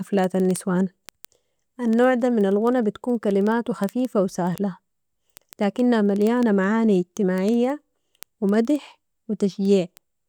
حفلات النسوان، النوع ده من الغنى بتكون كلماتو خفيفة و سهلة، لكنها مليانة معاني اجتماعية و مدح و تشجيع